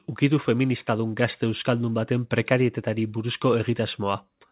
ukitu feministadun gazte euskaldun baten prekarietateari buruzko egitasmoa.